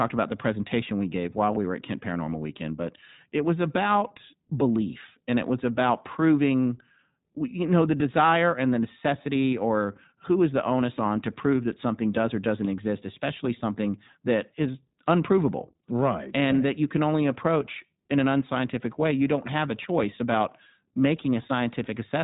talked about the presentation we gave while we were at Kent Paranormal Weekend, but it was about belief, and it was about proving, you know, the desire and the necessity, or who is the onus on to prove that something does or doesn't exist, especially something that is unprovable, right? And right. that you can only approach in an unscientific way. You don't have a choice about making a scientific